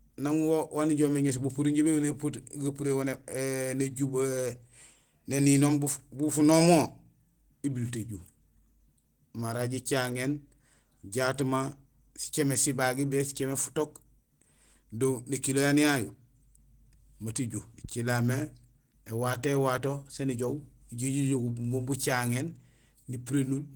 nang wo waan ijoow mé éŋéés injé bugapurénul wo néjubohoom; néninoom bufunoom wo, ibilut éju. Mara jicaŋéén jaat ma sicémé sibagiir bé sicémé futook do nékilo yanuur yayu, maat iju icilaam mé éwato wato sén ijoow ijé ijogul bumbo bucaŋéén nipurénul